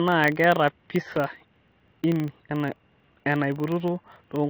tenaa keeta pisa inn enaipotuo